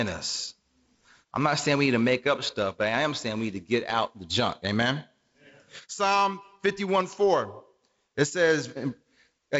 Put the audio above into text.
in us. I'm not saying we need to make up stuff, but I am saying we need to get out the junk. Amen? Psalm 51 4, it says,